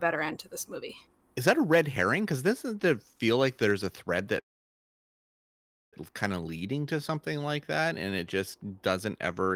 better end to this movie is that a red herring? Because doesn't it feel like there's a thread that kind of leading to something like that, and it just doesn't ever